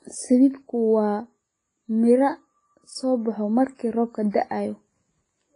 zabibka waa miro soo baxa marka roobka da'o.